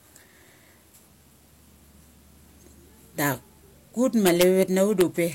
Dak ut ma alava vet naut da ut pe